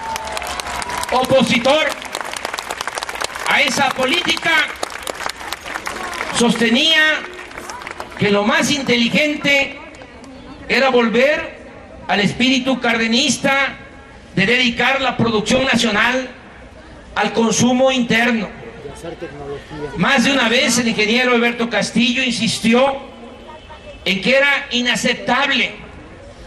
opositor a esa política, sostenía que lo más inteligente era volver al espíritu cardenista de dedicar la producción nacional al consumo interno. Más de una vez el ingeniero Alberto Castillo insistió en que era inaceptable